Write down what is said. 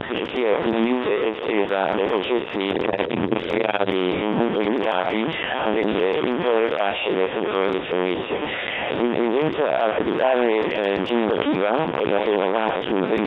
che si è rapidamente estesa dai processi eh, industriali molto limitati a delle intere fasce del settore dei servizi. L'intelligenza artificiale eh, generativa, quella che è basata sui modelli